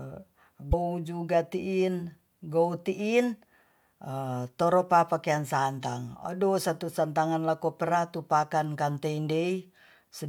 gowu juga tiin gowu tiin toropa pakean santan ado satu santangan lakopera tu pakan kantendei